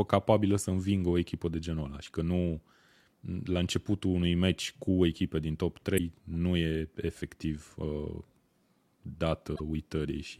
capabilă să învingă o echipă de genul ăla și că nu la începutul unui meci cu o echipă din top 3 nu e efectiv uh, dată uitării